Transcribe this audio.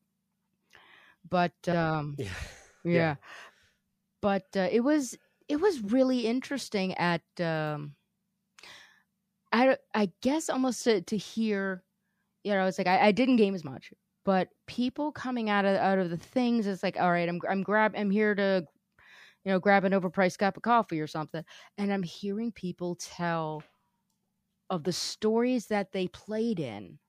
But um, yeah. yeah. But uh, it was it was really interesting at um, I I guess almost to, to hear you know it's like I, I didn't game as much but people coming out of out of the things it's like all right I'm I'm grab I'm here to you know grab an overpriced cup of coffee or something and I'm hearing people tell of the stories that they played in